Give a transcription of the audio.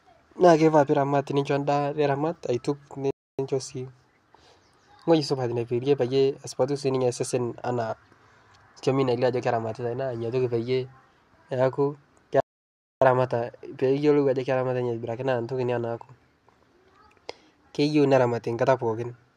Nakeifaa piramat nincho ndaa niramat, aituk nincho sii wueji supat neperie peyie esupatu sininye sesen anaa kiamini elio ajo keramatitai. Naa nyoriki peyie eaku keramata peeyiolou ajo keramatita ninye aitobiraki naa ntoki ina naaku. Keyou neramati enkata pookin.